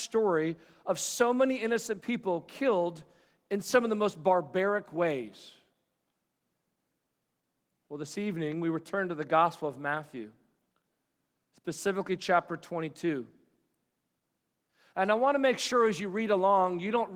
story of so many innocent people killed in some of the most barbaric ways. Well, this evening we return to the Gospel of Matthew, specifically chapter 22. And I want to make sure as you read along, you don't